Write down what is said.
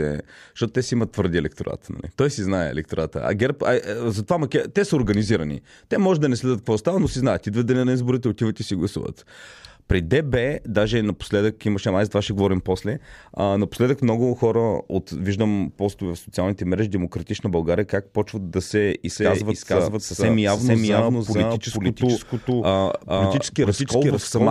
се... Защото те си имат твърди електората. Нали? Той си знае електората. А ГЕРБ... А, а, е, е, затова маке... те са организирани. Те може да не следят какво става, но си знаят. Идват деня на изборите, отиват и си гласуват. При ДБ, даже напоследък имаше, ама за това ще говорим после, а, напоследък много хора от, виждам постове в социалните мрежи Демократична България, как почват да се изказват а, съвсем явно за политическото, а, политически разкол в